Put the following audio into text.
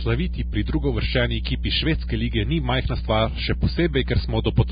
Slaviti pri drugouvrščeni ekipi švedske lige ni majhna stvar, še posebej, ker smo